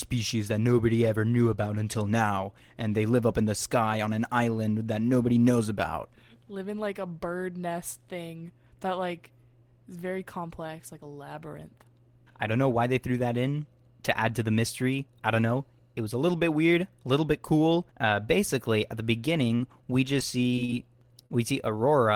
species that nobody ever knew about until now. And they live up in the sky on an island that nobody knows about. Live in like a bird nest thing that, like, is very complex, like a labyrinth. I don't know why they threw that in to add to the mystery. I don't know. It was a little bit weird, a little bit cool. Uh, basically, at the beginning, we just see we see Aurora